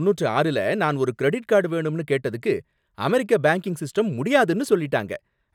தொண்ணூற்று ஆறுல நான் ஒரு கிரெடிட் கார்டு வேணும்னு கேட்டதுக்கு அமெரிக்க பேங்க்கிங் சிஸ்டம் முடியாதுன்னு சொல்லிட்டாங்க,